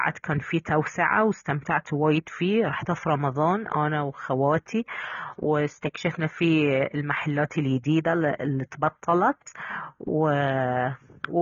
كان فيه توسعة واستمتعت وايد فيه ، رحته في رمضان انا وخواتي واستكشفنا فيه المحلات اليديدة الي تبطلت و